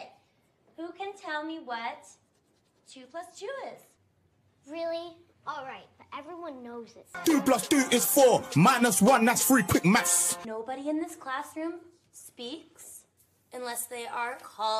Who can tell me what 2 plus 2 is? Really? Alright, but everyone knows it. 2 plus 2 is 4, minus 1, that's 3, quick maths. Nobody in this classroom speaks unless they are called